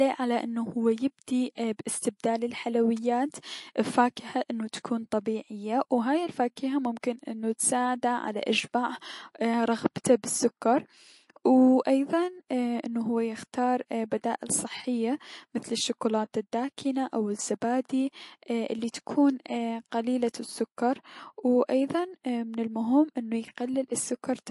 عليه انو هو يبدي اي- بأستبدال الحلويات بفاكهة ممكن انو تكون طبيعية و هذي الفاكهة انو تساعده على اشباع رغبته بالسكر، و ايضا انه هو يختار بدائل صحية مثل الشوطكولاتة الداكنة او الزبادي، الي تكون ايي- قليلة السكر، و ايضا من المهم انه يقلل السكر ت